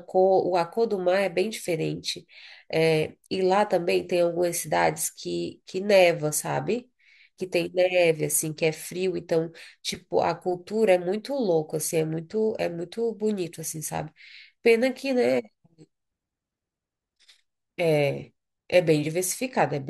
cor, o a cor do mar é bem diferente. É, e lá também tem algumas cidades que, que neva, sabe? Que tem neve, assim, que é frio, então, tipo, a cultura é muito louca, assim, é muito, é muito bonito, assim, sabe? Pena que, né, é, é bem diversificado, é